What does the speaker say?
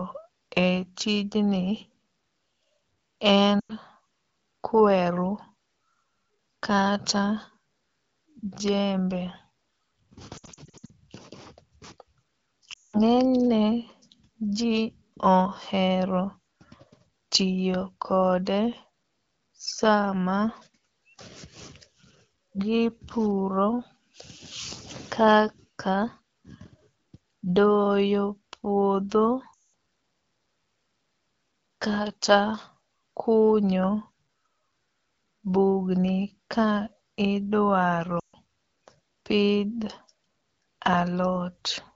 e tijni en kweru kata jembe. Ng'enyne ji ohero tiyo kode sama gipuro kaka doyo puodho kata kunyo bugni ka idwaro pidh alot.